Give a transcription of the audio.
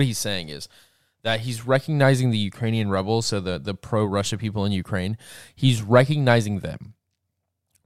he's saying is that he's recognizing the Ukrainian rebels, so the, the pro Russia people in Ukraine, he's recognizing them